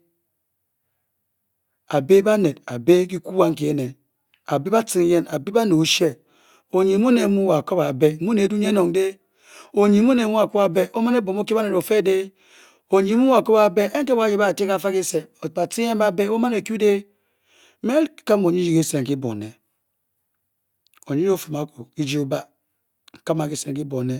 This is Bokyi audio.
a-biri banet a-biri kyiku ankyi ene a-biri ba-cen eyen a-biri banet oshe onyinyi mu mu n-ku m-ba ebe mu ne eduu nkyi enong dii onyinyi mu mu n-ku m-ba ebe o-man ebwom o-kye banet ofe d onyinyi a wo a-yip e-ti ke kafa kyise cin eyen ba-be a-man ekyu di me n-Kam onyi eji ke kyise nkyi bone ndyi o-dim aky kyiji o-ba